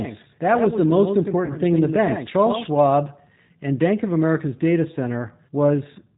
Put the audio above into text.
banks. That was the most important thing in the banks. Charles Schwab and Bank of America's data center was